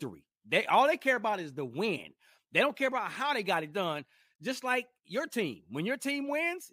They all they care about is the win. They don't care about how they got it done. Just like your team, when your team wins,